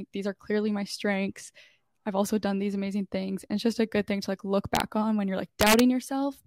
These are clearly my strengths. I've also done these amazing things. And it's just a good thing to like look back on when you're like doubting yourself.